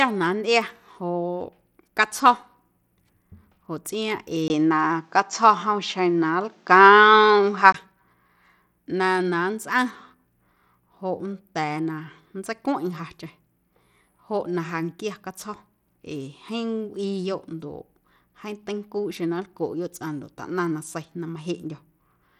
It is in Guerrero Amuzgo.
na nntꞌia joꞌ catsjo̱ joꞌ tsꞌiaaⁿꞌ ee na catsjo̱ jom xeⁿ na nlcoomꞌm ja ꞌnaⁿ na nntsꞌaⁿ joꞌ na nnda̱a̱ na nntseicweⁿꞌeⁿ jacheⁿ joꞌ na ja nquia catsjo̱ ee jeeⁿ wꞌiiyoꞌ ndoꞌ jeeⁿ teincuuꞌ xeⁿ na nlcoꞌyoꞌ tsꞌaⁿ ndoꞌ taꞌnaⁿ nasei na majeꞌndyo̱,